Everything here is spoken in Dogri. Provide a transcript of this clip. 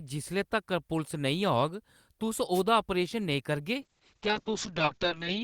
जिसले तक्कर पुलस नेईं औग, तुस ओह्दा ऑपरेशन नेईं करगे? क्या तुस डाक्टर नेईं